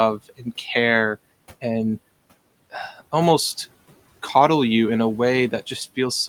and care and uh, almost coddle you in a way that just feels so